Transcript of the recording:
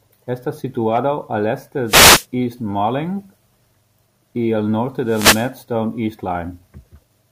Está situado al este de East Malling, y al norte del Maidstone East Line.